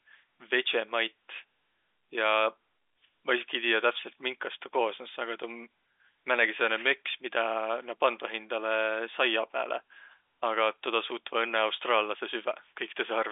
veds'e mait. Ja ma esiki ei tiiäq, minkast tuu koosnõs, aga tuu om määnegi sääne möks, midä nä pandvaq hindäle saia pääle. Aga tuud suutvaq õnnõ austraallasõq süvväq. Kõik tõõsõq